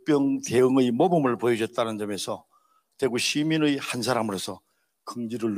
역병 대응의 모범을 보여줬다는 점에서 대구 시민의 한 사람으로서 긍지를